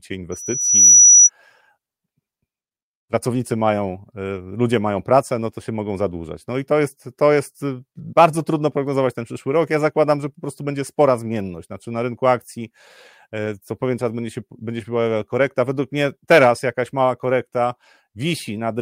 inwestycji. Pracownicy mają, e, ludzie mają pracę, no to się mogą zadłużać. No i to jest, to jest bardzo trudno prognozować ten przyszły rok. Ja zakładam, że po prostu będzie spora zmienność. Znaczy na rynku akcji E, co pewien czas będzie się, będzie się pojawiała korekta. Według mnie teraz jakaś mała korekta wisi nad